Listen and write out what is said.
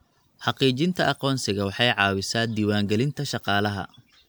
Xaqiijinta aqoonsiga waxay caawisaa diiwaangelinta shaqaalaha